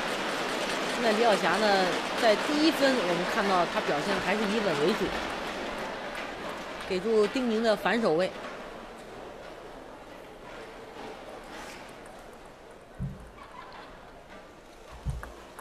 那李晓霞呢？在第一分，我们看到她表现还是以稳为主，给住丁宁的反手位。